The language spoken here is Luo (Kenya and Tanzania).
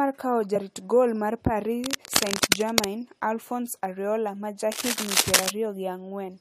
mar kawo jarit gol mar Paris Saint-Germain Alphonce Areola ma ja higni pier ariyo gi ang`wen